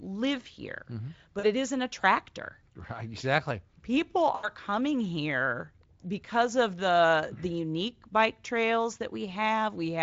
live here, mm-hmm. but it is an attractor. Right, exactly. People are coming here because of the the unique bike trails that we have. We